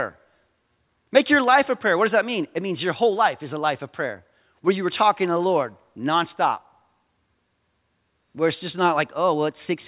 Make your life a prayer. What does that mean? It means your whole life is a life of prayer where you were talking to the Lord nonstop. Where it's just not like, oh, well, it's